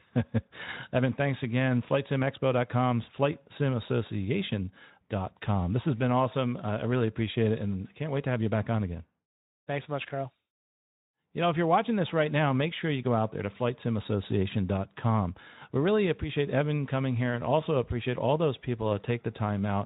Evan, thanks again. FlightSimExpo.com, FlightSimAssociation.com Dot com. This has been awesome. Uh, I really appreciate it, and I can't wait to have you back on again. Thanks so much, Carl. You know, if you're watching this right now, make sure you go out there to flightsimassociation.com. We really appreciate Evan coming here and also appreciate all those people that take the time out